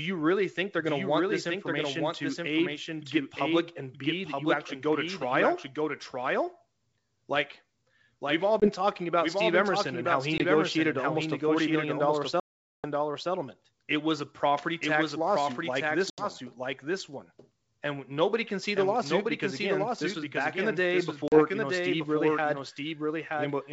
Do you really think they're going to want this information to a get public and b that you actually go to trial? Like we've all talking about Steve Emerson and how he negotiated almost a 40 million dollar settlement. It was a property tax lawsuit like this one. And nobody can see the lawsuit because again, this was back in the day before, you know, Steve really had you know, you